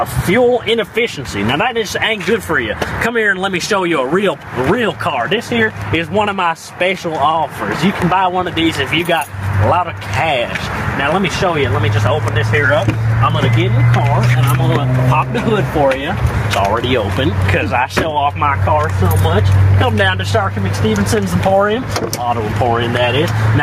of fuel inefficiency. Now that just ain't good for you. Come here and let me show you a real, real car. This here is one of my special offers. You can buy one of these if you got a lot of cash. Now let me show you. Let me just open this here up. I'm going to get in the car and I'm going to pop the hood for you. It's already open because I show off my car so much. Come down to Sharky McStevenson's Emporium, Auto Emporium that is.